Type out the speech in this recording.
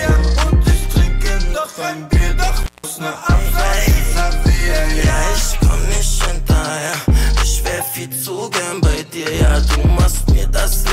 Und ich trinke noch ein Bier, doch muss ne Abwehr servieren, yeah.